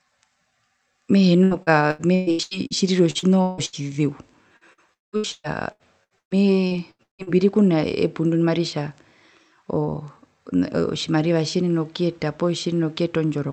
mehee noho kaa mehe tjirira otjina otjizeu, okutjaa mehee mbiri kunepu ndo ndimaritja oo otjimariva tjiyenena okuyeta ondjoroka